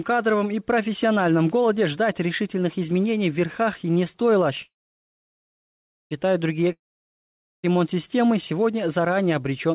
кадровом и профессиональном голоде ждать решительных изменений в верхах и не стоило, считают другие ремонт системы сегодня заранее обречен